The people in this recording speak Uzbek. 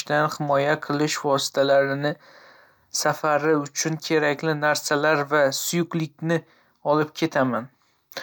himoya qilish vositalarini, safari uchun kerakli narsalar va suyuqlikni olib ketaman.